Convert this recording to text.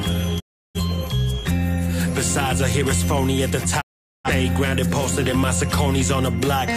man. Flash. Besides, I hear it's phony at the top. stay grounded, posted in my Saucony's on the block.